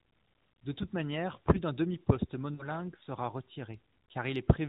De toutes manières plus d’un demi poste monolingue sera retiré car il est prévu